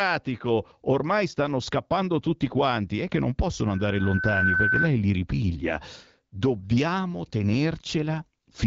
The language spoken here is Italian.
Democratico. Ormai stanno scappando tutti quanti È che non possono andare lontani perché lei li ripiglia. Dobbiamo tenercela